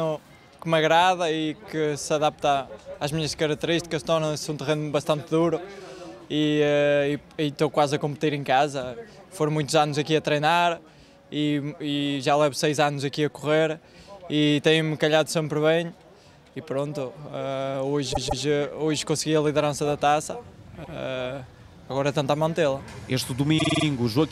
que me agrada e que se adapta às minhas características, torna-se um terreno bastante duro. Eh, e estou quase a competir em casa. Foram muitos anos aqui a treinar e, e já levo seis anos aqui a correr e tenho me calhado sempre bem. E pronto, uh, hoje, hoje consegui a liderança da taça, uh, agora é tentar mantê-la. Este domingo, Joaquim